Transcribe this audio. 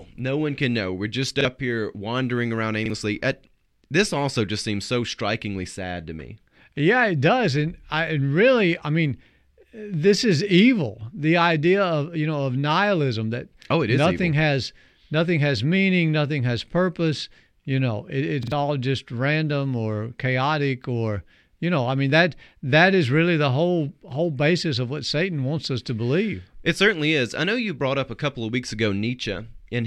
No one can know. We're just up here wandering around aimlessly. At, this also just seems so strikingly sad to me. Yeah, it does. And I and really, I mean, this is evil. The idea of, you know, of nihilism that oh, it is nothing evil. has nothing has meaning, nothing has purpose you know it, it's all just random or chaotic or you know i mean that that is really the whole whole basis of what satan wants us to believe it certainly is i know you brought up a couple of weeks ago nietzsche and